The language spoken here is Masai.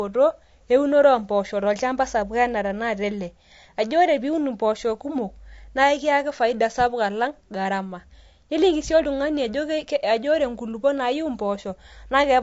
dupoto eunore oompoosho tolchamba sapuk anaa tanakata ele ,ajo ore pee iun impoosho naa ekiyaki faida sapuk alang gharama niliki sii oltungani ajo ore nkulupuok naayieu impoosho naa